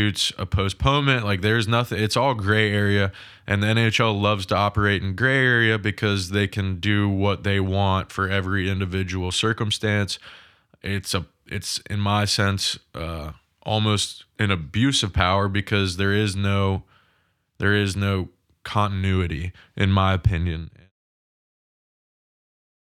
a postponement like there's nothing it's all gray area and the NHL loves to operate in gray area because they can do what they want for every individual circumstance it's a it's in my sense uh, almost an abuse of power because there is no there is no continuity in my opinion and I get I get